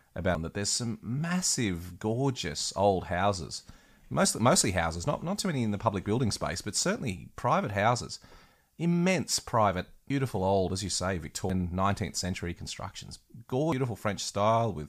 about that there's some massive, gorgeous old houses, mostly mostly houses, not not too many in the public building space, but certainly private houses immense private beautiful old, as you say, Victorian, 19th century constructions. Gorgeous, beautiful French style with